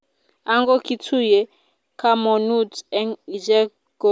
ango kitunye kamonut eng icheek ko